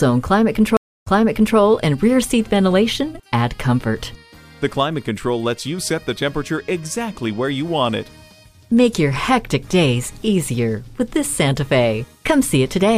zone climate control and rear seat ventilation add comfort. The climate control lets you set the temperature exactly where you want it. Make your hectic days easier with this Santa Fe. Come see it today.